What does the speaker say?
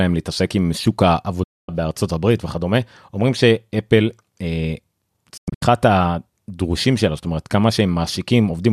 שלהם להתעסק עם שוק העבודה בארצות הברית וכדומה, אומרים שאפל, אה, צמיחת הדרושים שלה, זאת אומרת כמה שהם מעשיקים עובדים